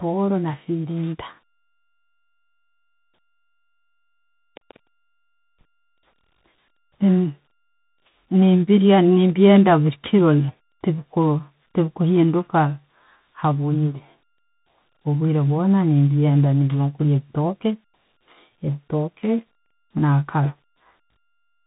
tooro ne'filinda. Nembiirya, nembyenda bulikiro, tebikuhinduka habwiire, obwiire bwoona nembyenda niibyo nkulya, ebitooke, ebitooke na'akaaro.